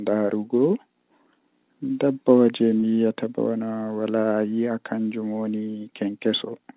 kala mo meti vilago pat mi fartan mo haa nder suudu